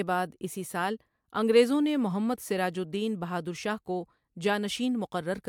بعد اِسی سال انگریزوں نے محمد سراج الدین بہادر شاہ کو جانشین مقرر